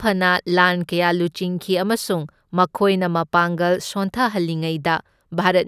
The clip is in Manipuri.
ꯐꯅ ꯂꯥꯟ ꯀꯌꯥ ꯂꯨꯆꯤꯡꯈꯤ ꯑꯃꯁꯨꯡ ꯃꯈꯣꯏꯅ ꯃꯄꯥꯡꯒꯜ ꯁꯣꯟꯊꯍꯜꯂꯤꯉꯩꯗ ꯚꯥꯔꯠ